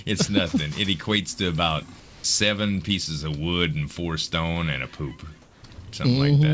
It's nothing. It equates to about seven pieces of wood and four stone and a poop, something mm-hmm. like